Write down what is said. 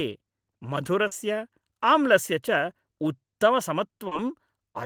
मधुरस्य आम्लस्य च उत्तमसमत्वम्